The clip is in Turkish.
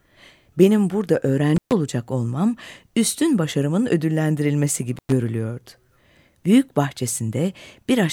Benim burada öğrenci olacak olmam üstün başarımın ödüllendirilmesi gibi görülüyordu. Büyük bahçesinde bir